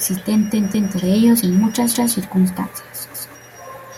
existente entre ellos en muchas circunstancias.